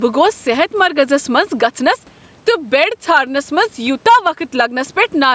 بہٕ گوٚوس صحت مرکزس منٛز گژھنس تہٕ بیڈ ژھارنس منٛز یوتاہ وقت لگنس پٮ۪ٹھ